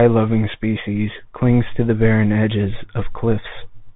dry-loving species, clings to the barren edges of cliffs.